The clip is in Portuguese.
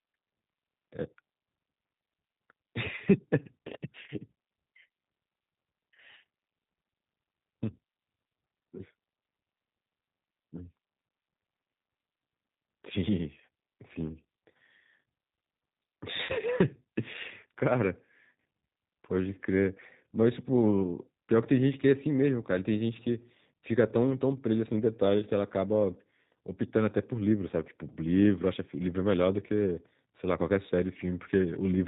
É. Sim, sim. Cara, pode crer. Mas, tipo, pior que tem gente que é assim mesmo, cara. Tem gente que fica tão, tão presa assim em detalhes que ela acaba optando até por livro, sabe? Tipo, livro, acha fi- livro é melhor do que, sei lá, qualquer série, filme, porque o livro